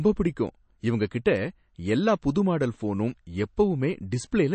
பிடிக்கும். இவங்ககிட்ட எல்லா புது மாடல் ஃபோனும் எப்பவுமே டிஸ்ப்ளேல